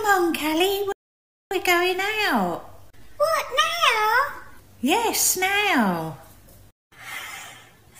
on, Calia, we're going out. What, now? Yes, now.